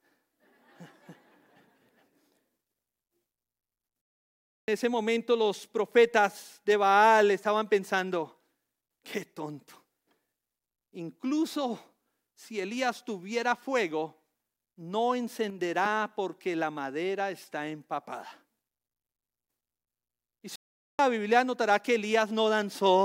ese momento los profetas de Baal estaban pensando, qué tonto. Incluso si Elías tuviera fuego, no encenderá porque la madera está empapada. Y si la Biblia, notará que Elías no danzó,